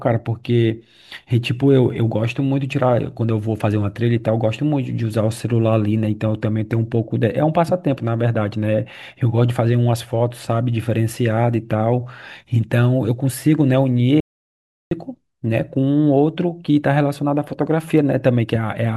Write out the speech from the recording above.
cara, porque, e, tipo, eu, eu gosto muito de tirar, quando eu vou fazer uma trilha e tal, eu gosto muito de usar o celular ali, né? Então eu também tenho um pouco de... É um passatempo, na verdade, né? Eu gosto de fazer umas fotos, sabe, diferenciada e tal. Então eu consigo, né, unir físico. Né, com um outro que está relacionado à fotografia, né, também, que é a, é a